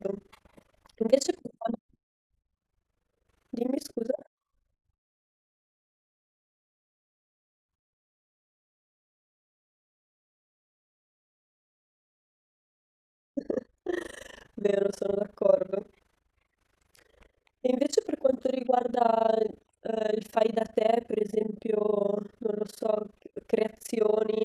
Invece, per quan- dimmi scusa. Vero, sono d'accordo. E invece per quanto riguarda eh, il fai da te, per esempio, non lo so, creazioni,